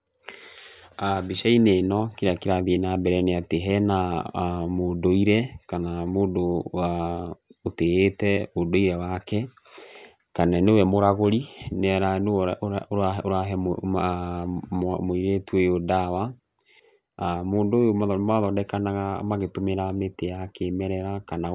Aah mbica-inĩ ĩno kĩrĩa kĩrathiĩ na mbere nĩ atĩ, hena mũndũire kana mũndũ aah ũtĩĩte ũndũire wake, kana nĩwe mũragũri nĩara, nĩwe ũra ũra ũrahe mũirĩtu ũyũ ndawa, aah mũndũ ũyũ mathondekanaga magĩtũmĩra mĩtĩ ya kĩmerera kana